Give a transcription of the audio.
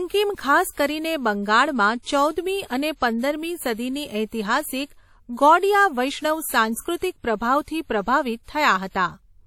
બંકિમ ખાસ કરીને બંગાળમાં ચૌદમી અને પંદરમી સદીની ઐતિહાસિક ગૌડિયા વૈષ્ણવ સાંસ્કૃતિક પ્રભાવથી પ્રભાવિત થયા હતા.